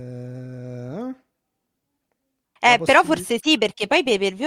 Eh, eh però forse sì, perché poi pay per view